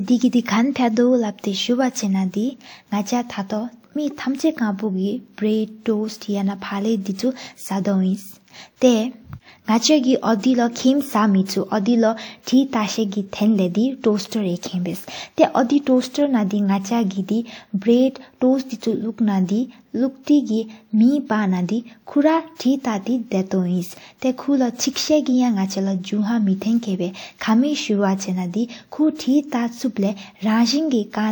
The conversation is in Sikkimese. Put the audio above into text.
ཏེའི་དེ་གི་ཁན་ཕདོཝ་ལབ་ཏེ་སུབ་ཨ་ཆེ་ན་དི། ནག་ཅ་ཐ་ཏོ་མེ་ཐམ་ཅ་བཀ་པོ་གི་བུར་ཞུང་རྒྱལ་སྲོལ། ཏོས་ཨི་ཡ་ན་ཕ་ལ་དི་ཆུ་ས་དོཝ་བརྙན། ཏེའི་ནག་ཅ་གི་ཞོད་ལོ་ཁེམ་ས་མེཆུ། ཏེའི་དོལ་ལོ་ཐེ་ཏག་ས་གི་ཐེན་ལོ་ཏོས་ཏར་ཡེ་སྒོ་བ། ཏེའི་དོལ་ཏོས་ཏར་ན་དི་ནག་གི་བུར་ཞུང་རྒྱལ་སྤྱི་སྐུ་ཅིག། ལུག་ན་དི་ལུག་ཏི་གི་མེའི་པ་ན་དིན། ཀོ་ར་ཐེག་ཏ་ཏི་གི་ད་ཏོ་ཨ་འི་ཨེནས། ཏེ་བཀོ་ལོ་ཅིག་ས་གི་སྐད་རྒྱལ་སྐུ་འཆེ་མེ་ཐེན་ཀ་བ། ཀ་མི་སུབ་ཆེ་ན་དི་ཁུ་ཐེག་ཏག་སུབ་ལེ ཡ།